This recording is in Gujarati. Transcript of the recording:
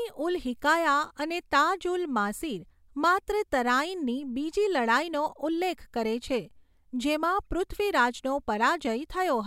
ઉલ હિકાયા અને તાજ ઉલ માસીર માત્ર તરાઇનની બીજી લડાઇનો ઉલ્લેખ કરે છે, જેમાં પૃથ્વીરાજનો પરાજય થયો